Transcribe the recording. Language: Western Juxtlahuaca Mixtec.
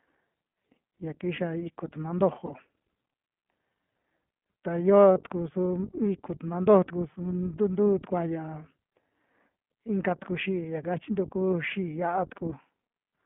ya kixa iku tuna ntojo. Ta yoo tuku su mi iku nuna ntojo tuku su ntu ntu tukua ya inka tuku xi'í ya kachintu kuu xi'í yiá'a taku,